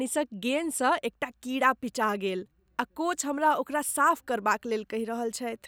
टेनिसक गेन सँ एकटा कीड़ा पिचा गेल आ कोच हमरा ओकरा साफ करबाक लेल कहि रहल छथि।